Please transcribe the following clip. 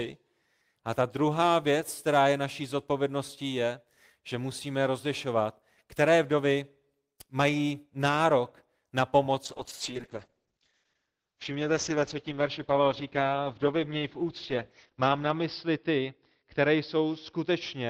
A ta druhá věc, která je naší zodpovědností, je, že musíme rozlišovat, které vdovy mají nárok na pomoc od církve. Všimněte si ve třetím verši Pavel říká, vdovy měj v úctě, mám na mysli ty, které jsou skutečně